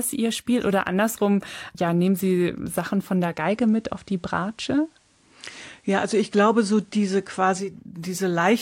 das Ihr Spiel oder andersrum, ja, nehmen Sie Sachen von der Geige mit auf die Bratsche? Ja, also ich glaube, so diese quasi, diese leichte